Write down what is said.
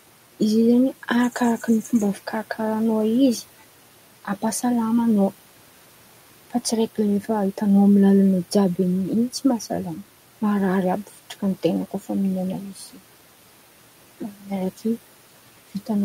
izy zen̈y arakaraka fômba fikarakaran̈ao izy ampasalama an̈ao fa tsy raiky efa hitan̈ao amy lalan̈a jiàby in̈y tsy mahasalama marary àby vôtrakaten̈a ten̈a refa min̈ana izy fa mila raiky vitan̈ao